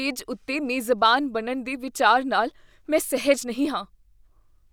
ਉੱਤੇ ਮੇਜ਼ਬਾਨ ਬਣਨ ਦੇ ਵਿਚਾਰ ਨਾਲ ਮੈਂ ਸਹਿਜ ਨਹੀਂ ਹਾਂ।